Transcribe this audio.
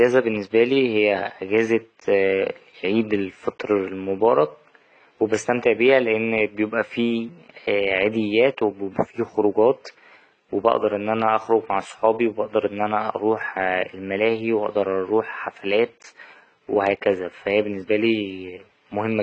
بالنسبالي هي إجازة عيد الفطر المبارك وبستمتع بيها لأن بيوبقى فيه عديات وبيوبقى فيه خروجات وبقدر إن أنا اخرج مع صحابي وبقدر إن أنا أروح الملاهي وأقدر أروح حفلات وهكذا فا هي بالنسبالي مهمة